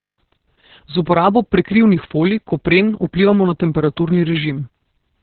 Z uporabo prekrivnih folij, kopren vplivamo na temperaturni režim.